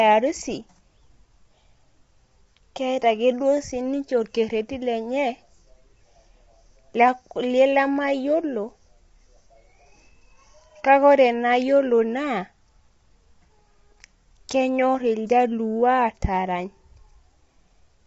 harusi, keeta ake duo sii ninche olkereti lenye lemayiolo, kake ore inayiolo naa kenyorr iljaluo aatarany